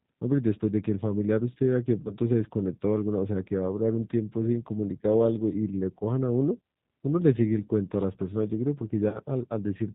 Hombre, después de que el familiar usted vea que de pronto se desconectó alguna, o sea, que va a durar un tiempo sin comunicado o algo y le cojan a uno, uno le sigue el cuento a las personas, yo creo, porque ya al, al decirte